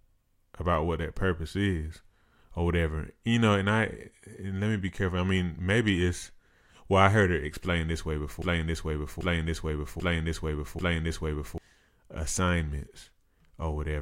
about what that purpose is or whatever. You know, and I and let me be careful. I mean, maybe it's well, I heard it explained this way before. assignments or whatever.